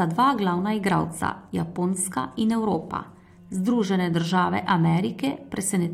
dva glavna igralca Japonska in Evropa, Združene države Amerike presenetljivo